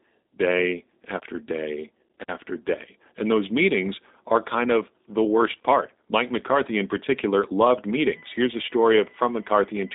day after day after day. And those meetings are kind of the worst part. Mike McCarthy, in particular, loved meetings. Here's a story of, from McCarthy in